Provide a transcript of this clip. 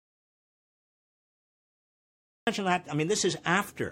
imagine that? I mean, this is after,